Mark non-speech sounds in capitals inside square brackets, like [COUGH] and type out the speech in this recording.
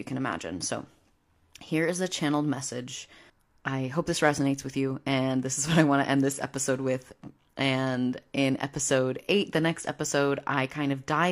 you can imagine. So here is a channeled message. I hope this resonates with you, and this is [LAUGHS] what I want to end this episode with. And in episode eight, the next episode, I kind of dive